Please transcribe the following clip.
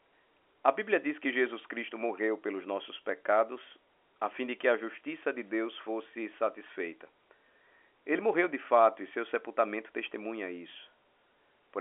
A Bíblia diz que Jesus Cristo morreu pelos nossos pecados, a fim de que a justiça de Deus fosse satisfeita. Ele morreu de fato e seu sepultamento testemunha isso. Por